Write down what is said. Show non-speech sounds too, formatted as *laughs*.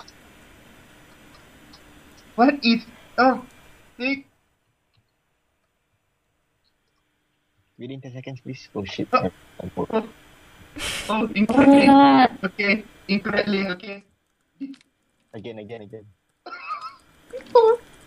What is. Oh, Nick. Within 10 seconds, please. Oh shit. Oh, oh. oh incorrectly. Oh, okay, incorrectly, okay. Again, again, again. *laughs*